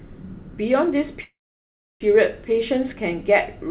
beyond this period patients can get